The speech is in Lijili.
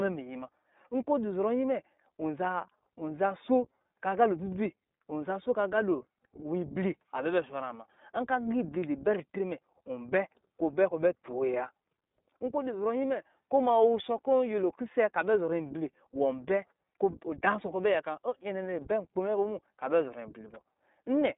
mɛ myi ma ɔkɔ ɔzɔrɔ nyi mɛ wɔnza so kɔ aqalo nwi bli abɛ swo an ma nkɔ aqa bli du bɛ ritre mɛ wɔnbɛ kɔ bɛ tso yɛ wa nkɔ zɔrɔ nyi mɛ ko nyɛ wo bɛ ka bɛ zɔrɔ ibli wɔ bɛ kɔ danso bɛ nkpi mɛ kɔ bɛ yakan wa mɛ